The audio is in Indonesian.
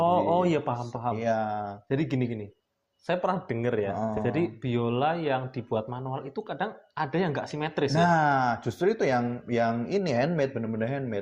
oh di, oh iya paham paham iya jadi gini gini saya pernah dengar ya oh. jadi biola yang dibuat manual itu kadang ada yang nggak simetris ya? nah ya? justru itu yang yang ini handmade benar-benar handmade